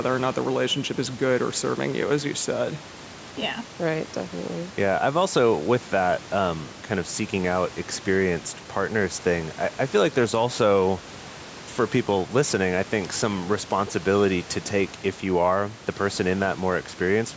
or not the relationship is good or serving you, as you said. Yeah. Right, definitely. Yeah. I've also, with that um, kind of seeking out experienced partners thing, I, I feel like there's also, for people listening, I think some responsibility to take if you are the person in that more experienced